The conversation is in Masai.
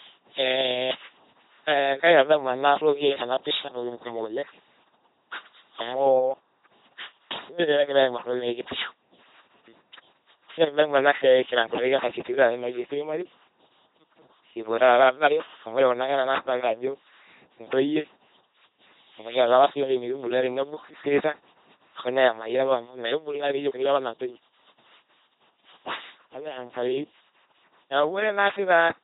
Kaitadamu ena pisha ntokiting kumok oleng, amu eisidai tenegirae aingor ntokiting ekitisho. Kaitadamu ena siai kira nkutitik nkera kitii primary kipuo taata adala amu ore kuna kera nadolita ajo ntoyie, amu kiyata apa nikitubulutua siiyiok tenebo, esirit ang oo neyamaki apa amu mikibulu naadi yiok lewa anaa ntoyie .Neeku ore taa naanari